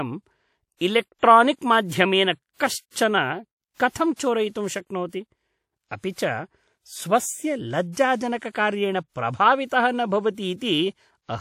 इलेक्ट्रानिक्माध्यमेन कश्चन कथं चोरयितुं शक्नोति, अपि च स्वस्य लज्जाजनककार्येण प्रभावितः न भवतीति